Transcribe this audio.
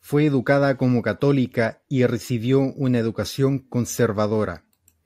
Fue educada como católica y recibió una educación conservadora.